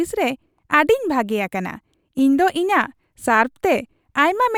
ᱨᱮ ᱟᱹᱰᱤᱧ ᱵᱷᱟᱜᱮ ᱟᱠᱟᱱᱟ ᱾ ᱤᱧ ᱫᱚ ᱤᱧᱟᱜ ᱥᱟᱨᱵᱷ ᱛᱮ ᱟᱭᱢᱟ